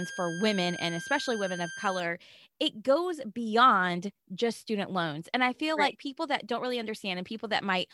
for women and especially women of color, it goes beyond just student loans. And I feel right. like people that don't really understand and people that might